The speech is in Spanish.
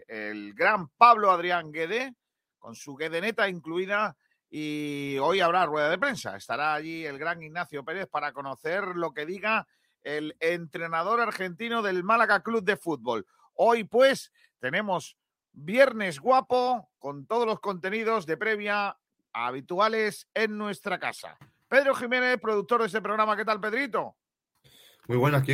eh, el gran Pablo Adrián Guedé con su Guedeneta incluida, y hoy habrá rueda de prensa. Estará allí el gran Ignacio Pérez para conocer lo que diga el entrenador argentino del Málaga Club de Fútbol. Hoy pues tenemos Viernes guapo con todos los contenidos de previa habituales en nuestra casa. Pedro Jiménez, productor de este programa. ¿Qué tal, Pedrito? Muy buenas, aquí,